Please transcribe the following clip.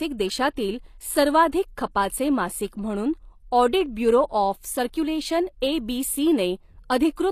देशातील सर्वाधिक खपाचे मासिक म्हणून audit bureau of circulation ABC ने अधिकृत